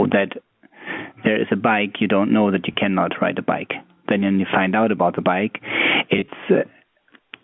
that there is a bike, you don't know that you cannot ride a bike. Then when you find out about the bike, it's uh,